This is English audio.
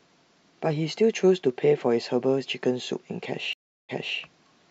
but he still chose to pay for his Herbal Chicken Soup in cash